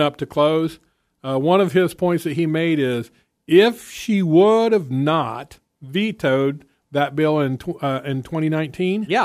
up to close, uh, one of his points that he made is if she would have not vetoed that bill in uh, in 2019, yeah,